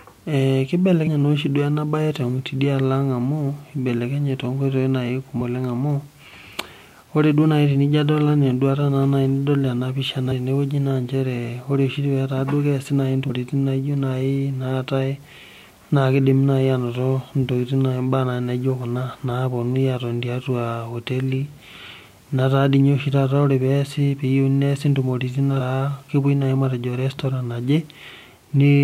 Kibelekenye naa oshi ena bae tidialo ang amu, eibelekenye naaji toonkoitoi kumok amu, ore naaji tinijo adol enaa enduata naaji tinidol ena pisha teneweji naa nchere ore pee eku keoshi naaji ntumoritin naijo naaji naatae, naa kidimi naaji anoto ntokiting, mbaa naijo kuna naponunui atoni tiatua oteli. Netaa dii ninye ore oshi taata pee eesi ntumoritin netaa kepuoi naaji [restaurant naje